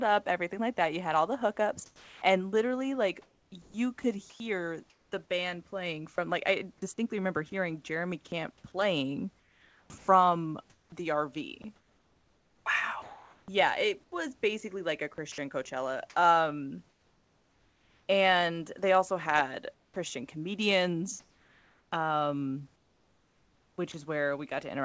up, everything like that. You had all the hookups, and literally, like you could hear the band playing from. Like I distinctly remember hearing Jeremy Camp playing from the RV. Wow. Yeah, it was basically like a Christian Coachella. Um, and they also had Christian comedians, um, which is where we got to